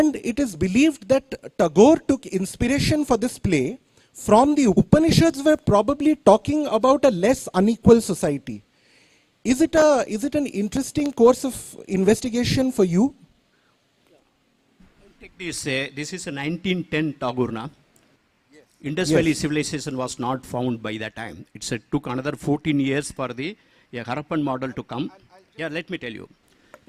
And it is believed that Tagore took inspiration for this play from the Upanishads were probably talking about a less unequal society. Is it, a, is it an interesting course of investigation for you? Take this, uh, this is a 1910 Tagurna. Yes. Indus Valley civilization was not found by that time. It uh, took another 14 years for the uh, Harappan model to come. I'll, I'll yeah, let me tell you.